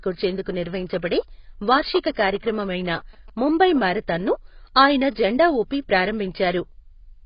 చేకూర్చేందుకు నిర్వహించబడే వార్షిక కార్యక్రమం అయిన ముంబై మారథాన్ను ఆయన జెండా ఊపి ప్రారంభించారు.